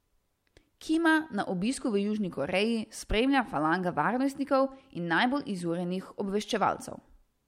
Kima na obisku v Južni Koreji spremlja falanga varnostnikov in najbolj izurjenih obveščevalcev.